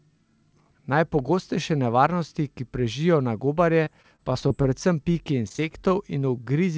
Najpogostejše nevarnosti, ki prežijo na gobarje, pa so predvsem piki insektov in ugrizi